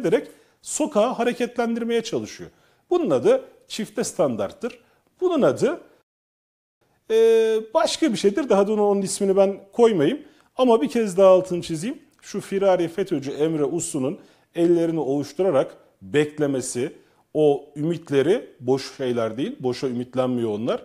ederek sokağa hareketlendirmeye çalışıyor. Bunun adı çifte standarttır. Bunun adı e, başka bir şeydir. Daha da onun ismini ben koymayayım. Ama bir kez daha altını çizeyim. Şu firari FETÖ'cü Emre Uslu'nun ellerini oluşturarak beklemesi, o ümitleri boş şeyler değil, boşa ümitlenmiyor onlar.